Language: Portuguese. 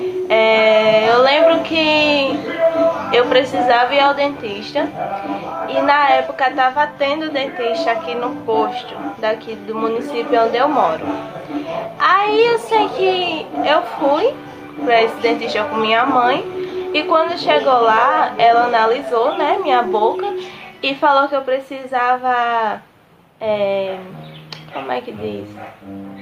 É, eu lembro que eu precisava ir ao dentista e na época estava tendo dentista aqui no posto daqui do município onde eu moro. Aí eu sei que eu fui para esse dentista com minha mãe e quando chegou lá, ela analisou, né, minha boca e falou que eu precisava. É, como é que diz?